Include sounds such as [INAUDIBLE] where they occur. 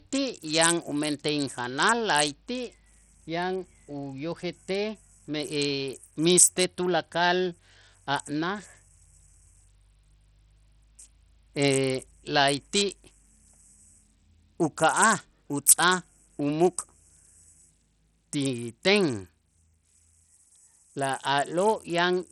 la'ayti' yan umentej injanal, la'ayti' yan uyojetej me [HESITATION] miistej tulakal a' naj, [HESITATION] la'ayti' uka'aj utz'aj umuk' ti ten la a'lo' yan